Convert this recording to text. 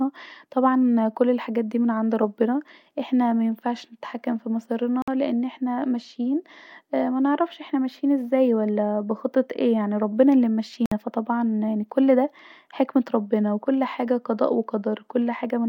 طبعا كل الحاجات ديه من عند ربنا احنا مينفعش نتحكم في مصيرنا لأن احنا ماشين منعرفش احنا ماشين ازاي ولا بخطة ايه ربنا الي مشينا ف طبعا كل ده حكله ربنا وكل ده قضاء وقدر وكل حاجه